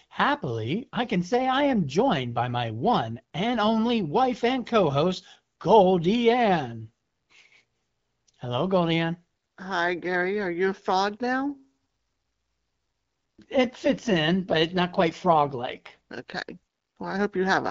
Happily, I can say I am joined by my one and only wife and co host, Goldie Ann. Hello, Goldie Ann. Hi, Gary. Are you a frog now? It fits in, but not quite frog like. Okay. Well, I hope you have a